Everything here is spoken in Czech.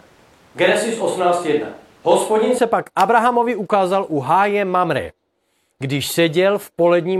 Genesis 18.1. Hospodin se pak Abrahamovi ukázal u háje Mamre, když seděl v poledním